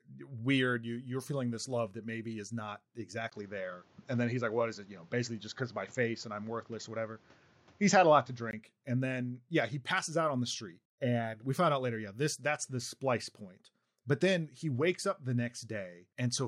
weird. You you're feeling this love that maybe is not exactly there. And then he's like, "What is it? You know, basically just because of my face and I'm worthless, whatever." He's had a lot to drink, and then yeah, he passes out on the street. And we found out later, yeah, this that's the splice point. But then he wakes up the next day, and